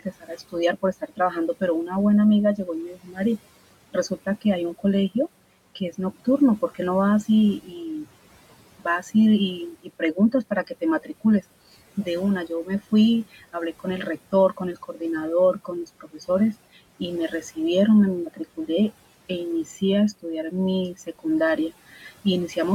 ingresar a estudiar por estar trabajando, pero una buena amiga llegó y me dijo, Mari, resulta que hay un colegio que es nocturno, ¿por qué no vas y, y- y vas y, y y preguntas para que te matricules? De una, yo me fui. Hablé con el rector, con el coordinador, con los profesores y me recibieron, me matriculé e inicié a estudiar mi secundaria. Y iniciamos